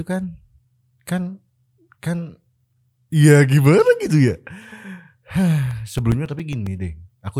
kan kan kan ya gimana gitu ya sebelumnya tapi gini deh aku